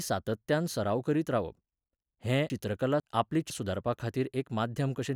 सातत्यान सराव करीत रावप. हें, आपली चित्रकला सुदारपाखातीर एक माध्यम कशें